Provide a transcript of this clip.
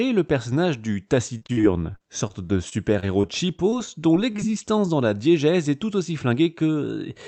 le personnage du taciturne, sorte de super-héros chipos dont l'existence dans la diégèse est tout aussi flinguée que euh,